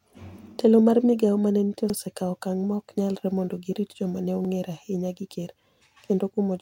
Telo mar migao mane nitie osekawo okang ' ma ok nyalre mondo girit joma ne onig'ere ahinya gi ker, kendo kumo